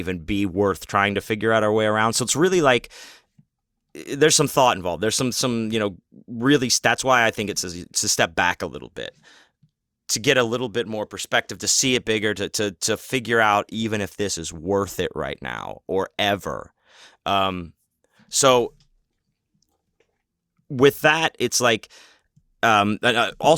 even be worth trying to figure out our way around. So it's really like, eh, there's some thought involved. There's some, some, you know, really, that's why I think it's a, it's a step back a little bit to get a little bit more perspective, to see it bigger, to to to figure out even if this is worth it right now or ever. Um, so with that, it's like um, uh, also